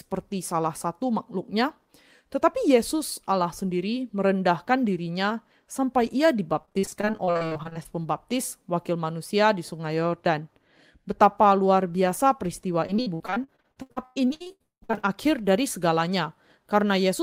seperti salah satu makhluknya? Tetapi Yesus Allah sendiri merendahkan dirinya sampai ia dibaptiskan oleh Yohanes Pembaptis, wakil manusia di Sungai Yordan. Betapa luar biasa peristiwa ini bukan? Tetapi ini bukan akhir dari segalanya, karena Yesus